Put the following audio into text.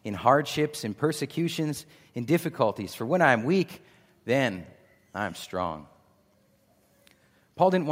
in hardships, in persecutions, in difficulties. For when I am weak, then I am strong. Paul didn't